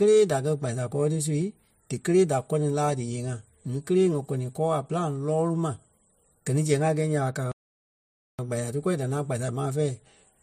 kélee da kɛ kpasa kɔɔ ti su díkelee da kɔni láa díyee-ŋa. Ǹúu kélee ŋa kɔni kɔɔ a pîlaŋ lɔɔlu ma gɛ ni zɛŋ a gɛi nya ɓa ka kɛ̀ gbasa tí kɔ̂i da ŋaŋ kpasa maa fɛ́ɛ